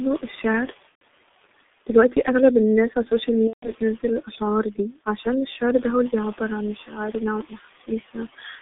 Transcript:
انه الشعر دلوقتي أغلب الناس ع السوشيال ميديا بتنزل الأشعار دي عشان الشعر ده هو اللي بيعبر عن مشاعرنا وعن أحاسيسنا ،